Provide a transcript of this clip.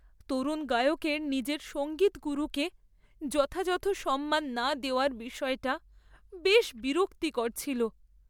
তরুণ গায়কের নিজের সঙ্গীতগুরুকে যথাযথ সম্মান না দেওয়ার বিষয়টা বেশ বিরক্তিকর ছিল।